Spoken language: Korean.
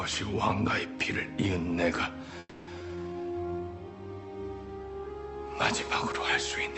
그것이 왕가의 피를 이은 내가 마지막으로 할 수 있는